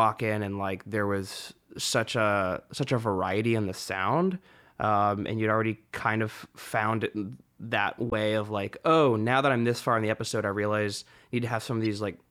walk in and like there was such a such a variety in the sound, um, and you'd already kind of found it that way of like, oh, now that I'm this far in the episode, I realize I need to have some of these like